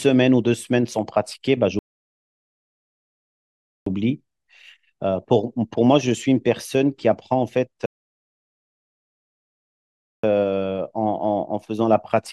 semaine ou deux semaines sans pratiquer, bah, j'oublie. Euh, pour, pour moi, je suis une personne qui apprend en fait euh, en, en- en faisant la pratiquant.